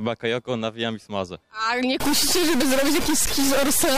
bakajoko, nawijam i smażę. A nie kusicie, żeby zrobić jakiś skizor or slap?